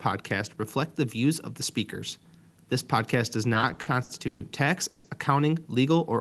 podcast reflect the views of the speakers. This podcast does not constitute tax, accounting, legal, or